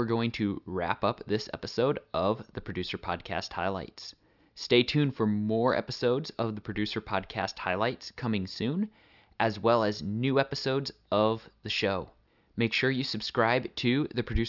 going to wrap up this episode of the Producer Podcast Highlights. Stay tuned for more episodes of the Producer Podcast Highlights coming soon, as well as new episodes of the show. Make sure you subscribe to the Producer